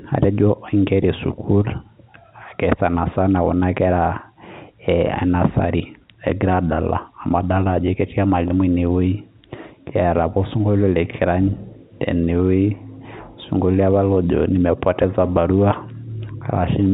atejo inkera esukuul ake sanisana kuna kera e nursery ekira aadala, amu adoolta ajo ketii emalimui inewoji, keeta apa osinkolio likirany tenewoji. Osinkolio apa lojo, nimepoteza barua, arashu